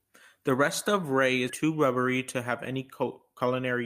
The rest of the ray is too rubbery to have any culinary